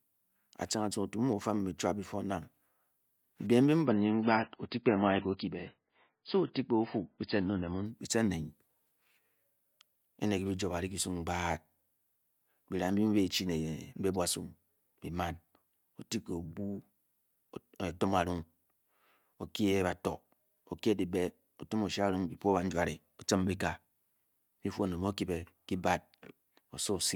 a'ciring otu mu'muo. chwabamg be-before now biem nbi bin nyme kpat neē ka okibé. so al otikpe oju bicen we onet mun'bi-cen né kyi ne ke bi jou baryi kisung kpas bira nbi bi-chi ne'mbe-buasung bi man otikpe obu'u otim arung. okie bato. o'kie banjuare bi-tim biké bifu onet mu'okie osowo o'juaee